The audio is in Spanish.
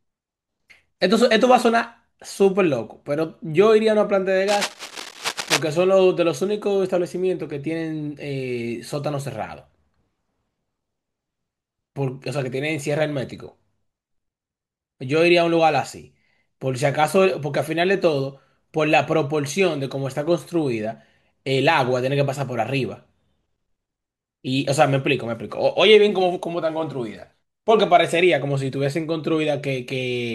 esto esto va a sonar súper loco, pero yo iría a una planta de gas Porque son los de los únicos establecimientos que tienen eh, sótano cerrado. Por- o sea, que tienen cierre hermético. Yo iría a un lugar así. Por si acaso, porque al final de todo, por la proporción de cómo está construida, el agua tiene que pasar por arriba. Y, o sea, me explico, me explico. O- oye bien cómo, cómo están construidas. Porque parecería como si tuviesen construida que, que,